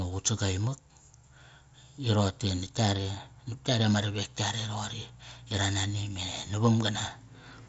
qutsga imak. I roqote natk yare, nap yare ama ravek yare roqori, i ra nani. E navam gana.